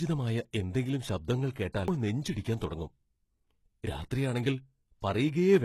അപരിചിതമായ എന്തെങ്കിലും ശബ്ദങ്ങൾ കേട്ടാൽ നെഞ്ച് ഇടിക്കാൻ തുടങ്ങും. രാത്രിയാണെങ്കിൽ പറയുകയേ